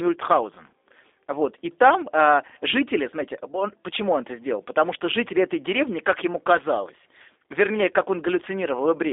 Мюльтхаузен. Вот. И там а, жители, знаете, он, почему он это сделал? Потому что жители этой деревни, как ему казалось, вернее, как он галлюцинировал и